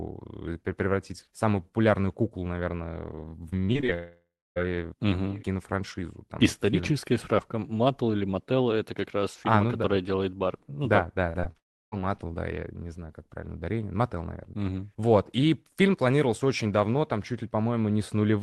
э, превратить самую популярную куклу, наверное, в мире в угу. кинофраншизу. Там, Историческая фильм. справка. Mattel или Mattel — это как раз фильм, а, ну, который да. делает Бар. Ну, да, да, да, Mattel, да, я не знаю, как правильно ударение. Mattel, наверное. Угу. Вот, и фильм планировался очень давно, там чуть ли, по-моему, не с нулевых.